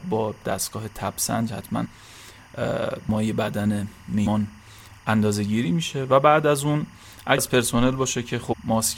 با دستگاه تبسنج حتما دمای بدن میهمان اندازه گیری میشه و بعد از اون اگر از پرسنل باشه که خب ماسکی